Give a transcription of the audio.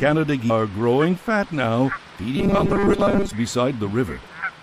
Canada geese are growing fat now, feeding on the rich grasslands beside the river.